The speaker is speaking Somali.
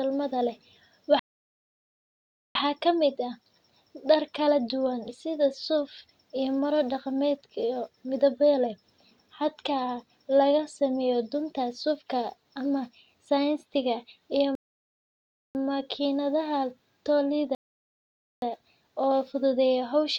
tolmada leh waxaa ka mid ah dhar kala duwan sida suuf iyo maro dhaqameedyo midabo leh, xadhkaha laga sameeyo dunta suufka ama synthetic-ka, iyo makiinadaha tolida oo fududeeya hawsha.